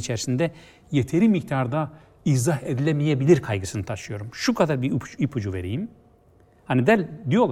içerisinde yeteri miktarda izah edilemeyebilir kaygısını taşıyorum. Şu kadar bir ipucu vereyim. Hani der, diyorlar